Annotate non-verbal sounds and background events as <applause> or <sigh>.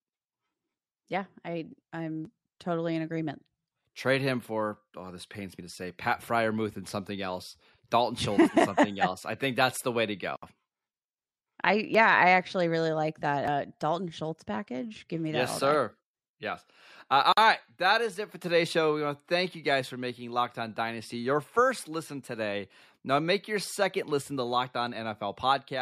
Yeah, I I'm totally in agreement. Trade him for oh, this pains me to say Pat Freiermuth and something else, Dalton Schultz and something <laughs> else. I think that's the way to go. I yeah, I actually really like that uh, Dalton Schultz package. Give me that. Yes, sir. Day. Yes. Uh, all right, that is it for today's show. We want to thank you guys for making Locked On Dynasty your first listen today. Now make your second listen to Locked On NFL podcast.